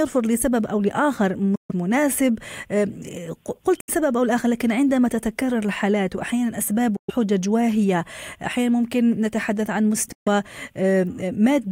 يرفض لسبب او لاخر مش مناسب آه، قلت لسبب او لاخر لكن عندما تتكرر الحالات واحيانا اسباب وحجج واهيه، احيانا ممكن نتحدث عن مستوى آه، مادي،